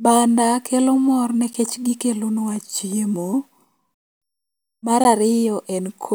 Banda kelo mor nikech gikelonwa chiemo. Mar ariyo en